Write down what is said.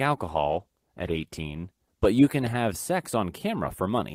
alcohol at 18, but you can have sex on camera for money.